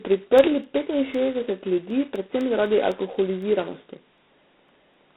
priprli petinšestdeset ljudi, predvsem zaradi alkoholiziranosti.